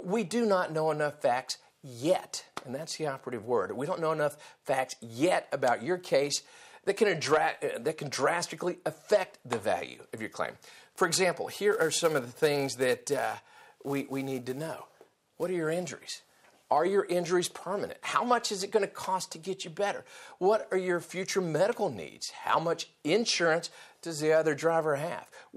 we do not know enough facts yet, and that's the operative word. We don't know enough facts yet about your case that can, that can drastically affect the value of your claim. For example, here are some of the things that uh, we, we need to know. What are your injuries? Are your injuries permanent? How much is it going to cost to get you better? What are your future medical needs? How much insurance does the other driver have?